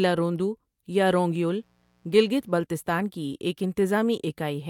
روندو یا رونگ یُل گلگت بلتستان کی ایک انتظامی اکائی